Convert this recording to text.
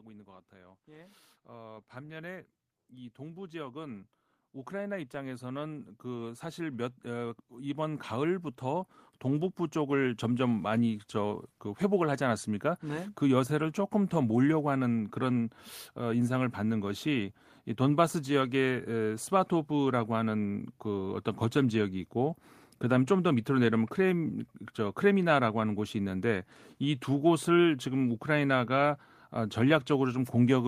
있는 것 같아요. 예. 어, 반면에 이 동부 지역은 우크라이나 입장에서는 그 사실 몇 어, 이번 가을부터 동북부 쪽을 점점 많이 저그 회복을 하지 않았습니까? 네. 그 여세를 조금 더 몰려고 하는 그런 어 인상을 받는 것이 이 돈바스 지역에 스바토브라고 하는 그 어떤 거점 지역이 있고 그다음에 좀 더 밑으로 내려면 크렘 저 크레미나라고 하는 곳이 있는데 이 두 곳을 지금 우크라이나가 아, 전략적으로 좀 공격을